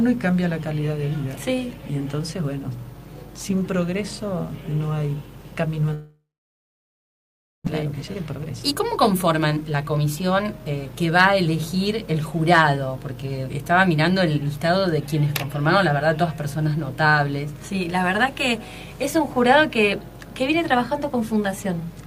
y cambia la calidad de vida. Sí. Y entonces, bueno, sin progreso no hay camino claro, que llegue el progreso. ¿Y cómo conforman la comisión eh, que va a elegir el jurado? Porque estaba mirando el listado de quienes conformaron, la verdad, todas personas notables. Sí, la verdad que es un jurado que que viene trabajando con fundación.